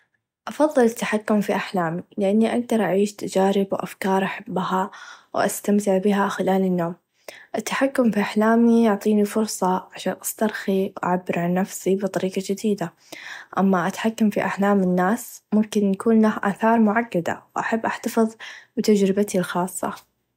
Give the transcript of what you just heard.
أفظل التحكم في أحلامي لأني أقدر أعيش تچارب و أفكار أحبها و أستمتع بها خلال النوم التحكم في أحلامي يعطيني فرصه عشان أسترخي و أعبر عن نفسي بطريقه چديده أما اتحكم في أحلام الناس ممكن يكون له آثار معقده و أحب أحتفظ بتچربتي الخاصه.